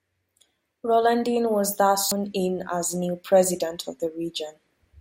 Rollandin was thus sworn in as new President of the Region.